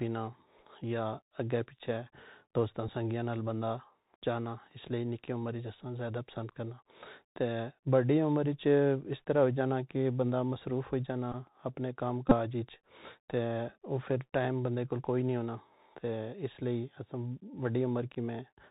پینا یا اگّے پیچھے دوستاں سنگیاں نال بندہ جانا, اس لئی نکّی عمر اچ اساں زیادہ پسند کرنا, تہ بڈی عمر اچ اس طرح ہوئی جانا کہ بندہ مصروف ہوئی جانا اپنے کام کاج اچ تہ او فر ٹائم بندے کول کوئی نئ ہونا تہ اس لئی اساں وڈی عمر کی میں